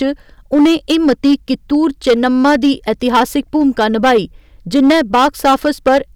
च उ'नें हिम्मती कित्तूर चेन्नम्मा दी इतिहासिक भूमिका नभाई, जि'न्नै बाक्स आफस पर